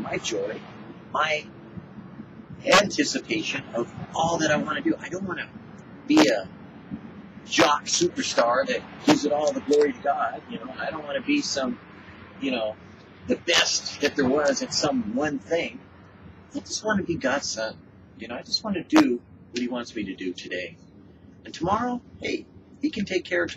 my joy, my anticipation of all that I want to do. I don't want to be a jock superstar that gives it all the glory to God. You know, I don't want to be some, you know, the best that there was at some one thing. I just want to be God's son. You know, I just want to do what He wants me to do today. And tomorrow, hey, He can take care of